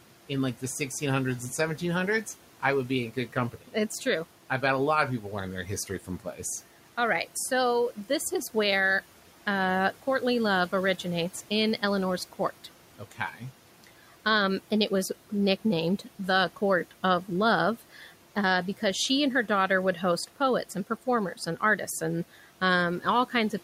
in like the 1600s and 1700s, I would be in good company. It's true. I bet a lot of people learn their history from plays. All right. So this is where uh, courtly love originates in Eleanor's court. Okay. Um, and it was nicknamed the Court of Love uh, because she and her daughter would host poets and performers and artists and um, all kinds of